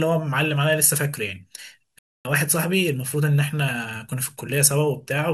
هو معلم عليا لسه فاكره يعني واحد صاحبي المفروض ان احنا كنا في الكليه سوا وبتاع